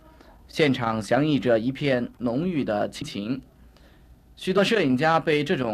现场洋溢着一片浓郁的亲情。许多摄影家被这种